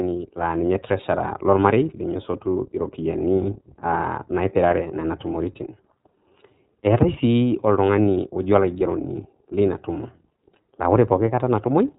tung'ani la ninye treasurer lormarei, ninye osotu iropiyiani naipirare nena tumoritin. Eetae si oltung'ani oji olaigeroni lina tumo. La ore pooki kata natumoi,